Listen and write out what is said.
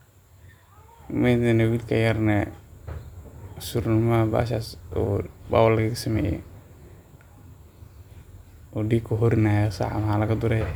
yihiin, wiilka yarna suurma baaw laga sameye ayuu diig kuhoorin haaya, sac waxaa laga dure